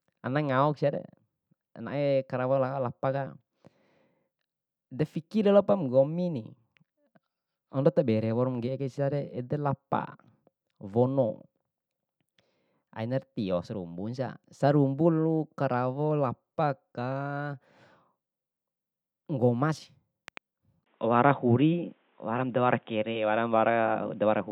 ana ngao ku siare, nae karawo lalapa ka. De fiki lalopa banggomi ni, ando tabe rewo ro ngge'e kai siara ede lapa, wono. Aina tio sarumbu sia, sarumbo ru karawo lapa ka, nggoma sih, wara huri waram dawara kere, waram wara dawara